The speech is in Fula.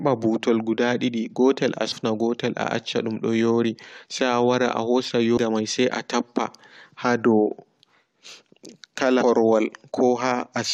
heɓa butol guda ɗiɗi gotel sofninga gotel yooringa se awara a hoda yoringa may se a tappa hadow kala korwal ko haa a